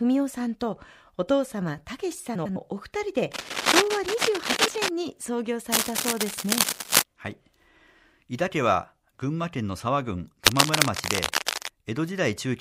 文夫さんとお父様たけしさんのお二人で昭和28年に創業されたそうですねはい井田家は群馬県の沢郡玉村町で江戸時代中